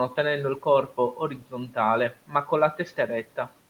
tenendo il corpo orizzontale, ma con la testa eretta.